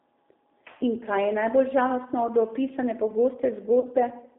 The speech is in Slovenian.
In kaj je najbolj žalostno od opisane pogoste zgodbe?